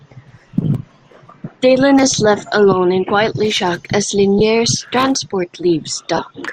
Delenn is left alone and quietly shocked as Lennier's transport leaves dock.